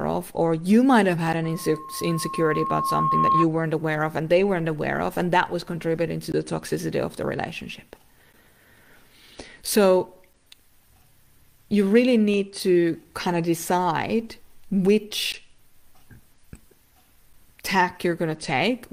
of, or you might have had an inse insecurity about something that you weren't aware of and they weren't aware of, and that was contributing to the toxicity of the relationship. So you really need to kind of decide which tack you're going to take,